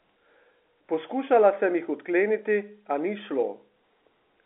Poskušala sem jih odkleniti, a ni šlo.